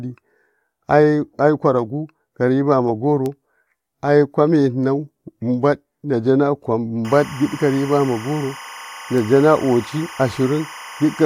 ayekwuraku ka ribama goro aye kwammeno umbale ka ribama goro kwam umbale di ka ribama goro najana ochi ashirindu gid ka